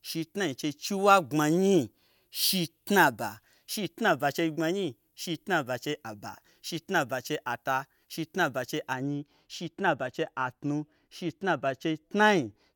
shitnai chei chiwagbmanyi. shi tnaba. shi tnaba chei gbmanyi. shi tnaba chei aba. shi tnaba chei ata. shi tnaba chei anyi. shi tnaba chei atnu. shi tnaba chei tnai.